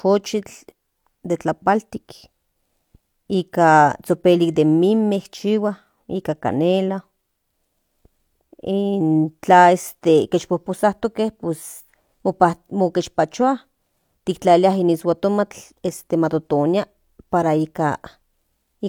ochitl de tlapaltik ika zhopelik den minme chihua nika canela intla ishpopozautoke pues mokenpachua kintlalilia in ishuatomatl matotonia para ika